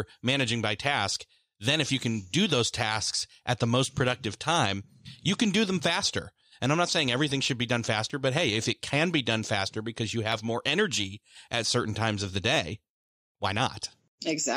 managing by task, then if you can do those tasks at the most productive time, you can do them faster. And I'm not saying everything should be done faster, but hey, if it can be done faster because you have more energy at certain times of the day, why not?